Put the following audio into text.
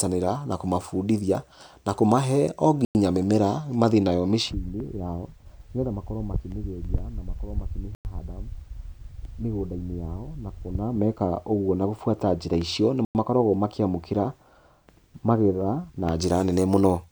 na tũkamabundithia, na kũmahe o nginya mĩmera mathiĩ nayo mĩciĩ-inĩ yao, nĩgetha makorwo makĩmĩgeria na makorwo makĩmĩhanda mĩgũnda-inĩ yao. Na kũona meekaga ũguo na gũbuata njĩra icio, nĩ makoragwo makĩamũkĩra magetha na njĩra nene mũno.